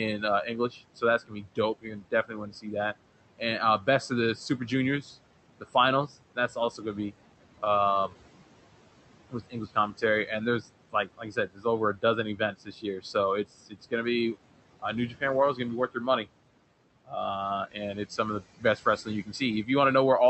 in uh, English, so that's gonna be dope. You're gonna definitely want to see that. And uh, best of the Super Juniors, the finals. That's also gonna be um, with English commentary. And there's like like I said, there's over a dozen events this year, so it's it's gonna be uh, New Japan World is gonna be worth your money. Uh, and it's some of the best wrestling you can see. If you want to know where all